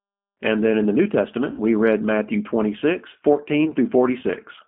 And then in the New Testament, we read Matthew 26, 14 through 46.